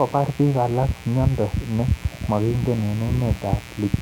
Kokobar biik alak myondo ne mangingen eng' emet ab